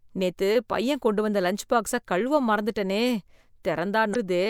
நேத்து பையன் கொண்டு வந்த லஞ்ச் பாக்ஸை கழுவ மறந்துட்டனே, திறந்தா நாறுதே.